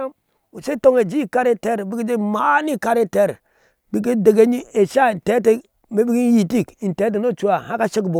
iram kishe tongye jeyir ushi keje kjau iram kishe tongye jeyir ikare eter bike jee maa ni kare eter biki yitik awteeh te nochuha haka shekibo